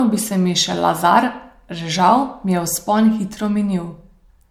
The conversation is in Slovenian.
bi se mi še lazar režal, mi je vzpon hitro minil.